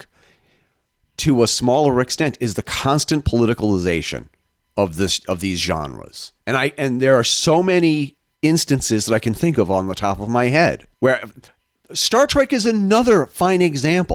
to a smaller extent is the constant politicalization of this of these genres. And I and there are so many instances that I can think of on the top of my head where Star Trek is another fine example